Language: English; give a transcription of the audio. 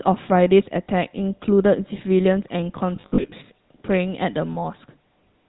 of Friday's attack included civilians and conscripts praying at the mosque